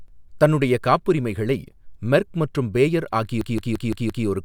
தன்னுடைய காப்புாிமைகளை மெர்க் மற்றும் பேயர் ஆகியாேருக்கு